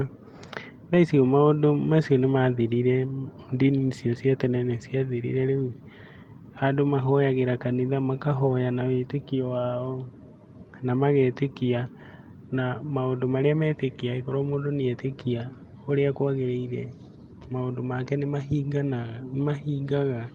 tha ici maũndũ macio nĩ mathirire, ndini icio cia tene nĩ ciathirire, rĩu andũ mahoyagĩra kanitha, makahoya na wĩtĩkio wao na magetĩkia, na maũndũ marĩa metĩkia akorwo mũndũ nĩ etĩkia ũrĩa kwagĩrĩire maũndũ make nĩ mahingaga